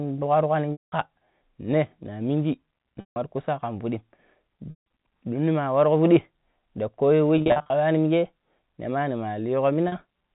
majibiborok kin jani jakane naminji nawarukusan kan budem niruwalmagɓuɗe ɗauko guji yakaɓani minje ne manu ma yalkomina